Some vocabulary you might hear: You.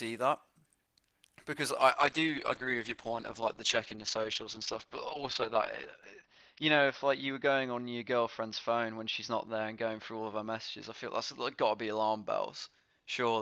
see that because I I do agree with your point of like the checking the socials and stuff, but also that you know, if like you were going on your girlfriend's phone when she's not there and going through all of her messages, I feel that's like, got to be alarm bells, surely.